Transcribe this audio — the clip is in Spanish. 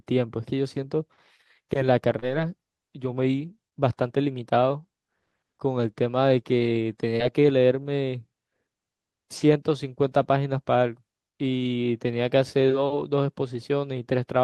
tiempo, es que yo siento que en la carrera yo me vi bastante limitado con el tema de que tenía que leerme. 150 páginas para algo. Y tenía que hacer do- dos exposiciones y tres